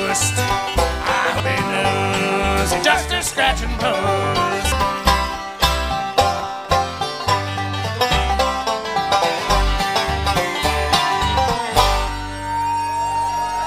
I hope he knows it's just a scratch and pose.